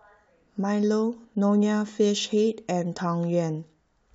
Milo Nonya Fish Head and Tang Yuen